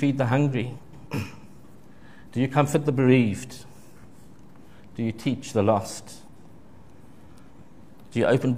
feed the hungry? Do you comfort the bereaved? Do you teach the lost? Do you open